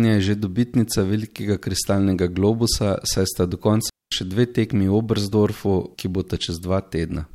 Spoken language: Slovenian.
je že dobitnica velikega kristalnega globusa, saj sta do konca še dve tekmi v Oberstdorfu, ki bosta čez dva tedna.